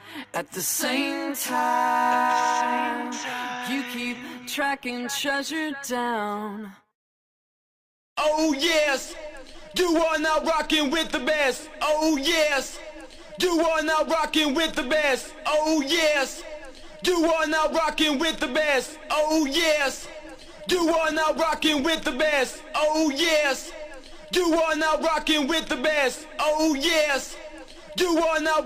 At the same time, you keep tracking treasure down. Oh yes, you are now rocking with the best. Oh yes. You are now rocking with the best. Oh yes. You are now rocking with the best. Oh yes. You are now rocking with the best. Oh yes. You are now rocking with the best. Oh yes. You are now